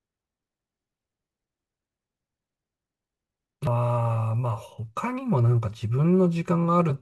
ああ、まあ、他にもなんか自分の時間があるっ